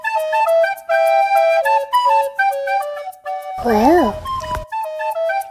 Blue, oh.